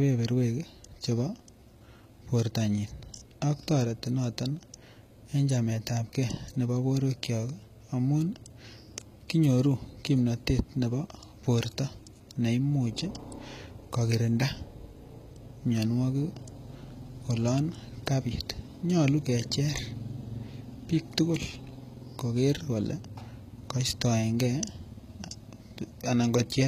keberberwek chebo bortanyin ak toreti noton en chameetapgei nebo borwekyok amun kinyoru kimnatet nebo borto ne Imuch koonda mianwogik oloon kabit nyolu kecher bik tugul koger kole kachezan ureriet